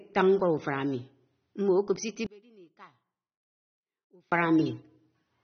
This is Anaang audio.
tãn ñgu̱ok m̃me ũfan ãmi m̃mo̱ ãko̱p s̄itibe li ñi ika ũfa ãmi